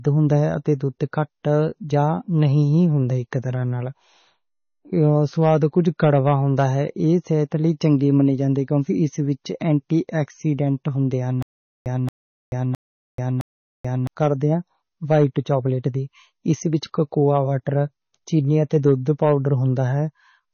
ہندا ہے سُواد کچھ کڑوا ہندا ہے، ایہہ صحت لئی چنگی مَنی جاندی کیوں کہ اس وِچ اینٹی آکسیڈنٹس ہُندے نیں۔ کردے وائٹ چاکلیٹ دی، اس وِچ کوکوآ بٹر، چینی تے دودھ پاؤڈر ہندا ہے